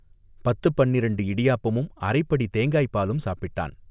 பத்துப் பன்னிரண்டு இடியாப்பமும் அரைப்படி தேங்காய்ப் பாலும் சாப்பிட்டான்.